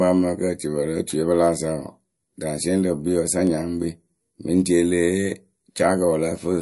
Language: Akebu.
amaa kǝ́ etiepǝ lo otuyǝ we pɨ láa zaŋ wǝǝ, Easier gbii wǝ́ sanyaayǝ ŋ kpii mɨŋ tieyǝ leh yee caakǝ wǝǝ lǝ́ǝ fɨ